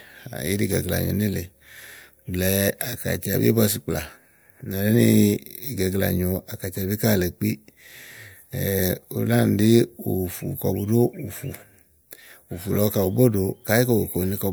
àyi íɖìgagla nyòo nélèe blɛ̀ɛ àkàtiabíbɔ̀sìkplà nìlɔ ɖí ni igagla nyòo ákàtiabí ká lée kpí u lánì ɖí ùfù kɔ bu ɖó ùfù. ùfù lɔ kayi bù bó ɖòo káyi kókòkò ni kɔbú